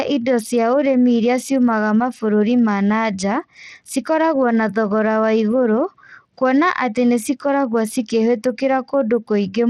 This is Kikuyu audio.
indo cia ũrĩmi iria ciumaga mabũrũri ma na nja, cikoragwo na thogora wa igũrũ, kuona atĩ nĩcikoragwo cikĩhetũkĩra kũndũ kũingĩ